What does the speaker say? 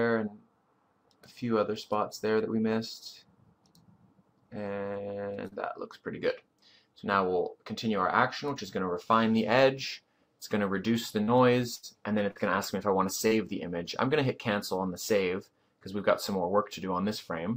and a few other spots there that we missed. And that looks pretty good. So now we'll continue our action, which is going to refine the edge. It's going to reduce the noise, and then it's going to ask me if I want to save the image. I'm going to hit cancel on the save, because we've got some more work to do on this frame.